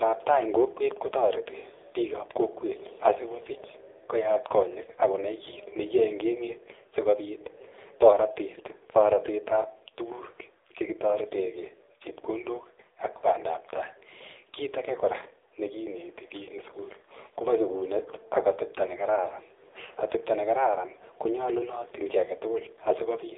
Pandaptai eng' kokwet ko tareti piik ap kokwet asikosiich koyaat konyek ak konai kiit ne kiyae eng' emet si kopit paratet. Pratet ap tuguuk che kitarete gei, chepkondok ak pandaptai. Kiit age kora ne kineti eng' sukul kopa sikunet ak atepta ne kararan. Atepto ne kararan ko nyalunot eng' chi age tugul asikopit